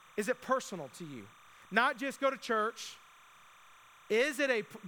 Is it personal to you? Not just go to church is it a